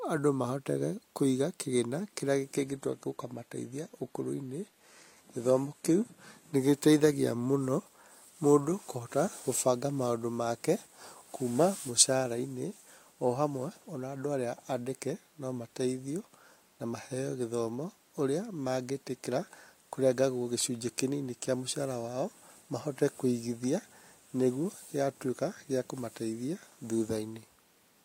andũ mahote kũiga kĩgĩna kĩrĩa kĩngĩtua gũkamateithia ũkũrũ-inĩ. Gĩthomo kĩu nĩ gĩteithagia mũno mũndũ kũhota gũbanga maũndũ make kuuma mũcara-inĩ. O hamwe ona andũ arĩa andĩke no mateithio na maheo gĩthomo, ũrĩa mangĩtĩkĩra kũrengagwo gĩcunjĩ kĩnini kĩa mũcara wao, mahote kũigithia nĩguo gĩgatuĩka gĩa kũmateithia thutha-inĩ.